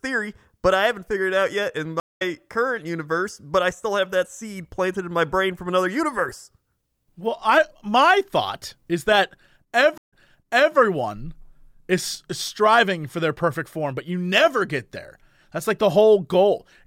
theory, but I haven't figured it out yet in my current universe, but I still have that seed planted in my brain from another universe. Well, I my thought is that everyone is striving for their perfect form, but you never get there. That's like the whole goal.